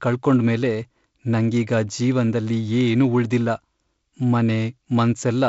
ಕಳ್ಕೊಂಡ್ಮೇಲೆ ನಂಗೀಗ ಜೀವನ್ದಲ್ಲಿ ಏನೂ ಉಳ್ದಿಲ್ಲ, ಮನೆ , ಮನ್ಸೆಲ್ಲ